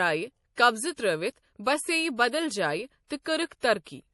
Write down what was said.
درٛایہِ قبضہٕ تر٘ٲوِتھ ، بَسییہِ بَدل جایہِ، تہٕ کٔرٕکھ ترقی۔